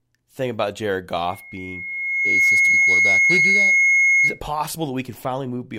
thing about Jared Goff being a system quarterback? Can we do that? Is it possible that we can finally move